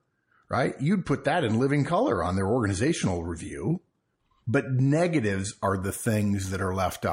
right? You'd put that in living color on their organizational review. But negatives are the things that are left